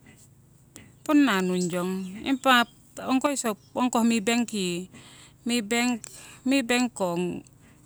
ponna nungyong, impa ong koiso mibank yii ko